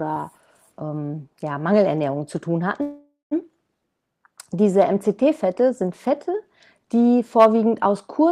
oder ähm, ja, Mangelernährung zu tun hatten. Diese MCT-Fette sind Fette, die vorwiegend aus kurz-